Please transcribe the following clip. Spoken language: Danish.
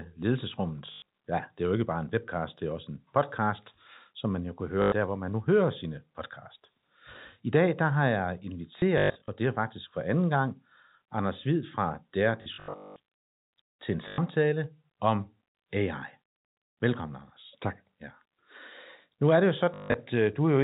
Ledelsesrummet. Ja, det er jo ikke bare en webcast, det er også en podcast, som man jo kunne høre der, hvor man nu hører sine podcast. I dag der har jeg inviteret, og det er faktisk for anden gang, Anders Hvid fra Dare Disrupt til en samtale om AI. Velkommen, Anders. Tak. Ja. Nu er det jo sådan, at øh, du er jo